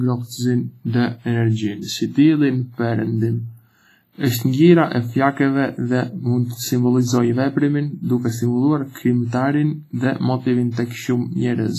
ngrohtësinë dhe energjinë, si dielli në perëndim. Është ngjyra e flakëve dhe mund të simbolizojë veprimin, duke stimuluar krijimtarinë dhe motivimin tek shumë njerëz.